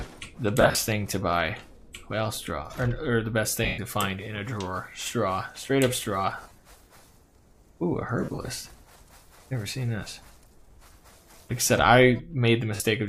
The best thing to buy? Well, straw. Or, or the best thing to find in a drawer. Straw. Straight up straw. Ooh, a herbalist. Never seen this. Like I said, I made the mistake of